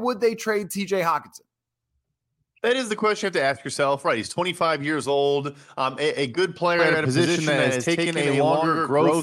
would they trade TJ Hockenson? That is the question you have to ask yourself, right? He's 25 years old, um, a, a, good player at a position that has taken a longer growth.